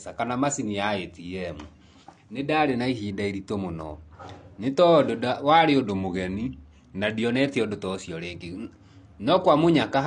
kana macini ya ATM, nĩndarĩ na ihinda iritũ mũno nĩ tondũ warĩ ũndũ mũgeni na ndionete ũndũ tocio rĩngĩ, no kwa mũnyaka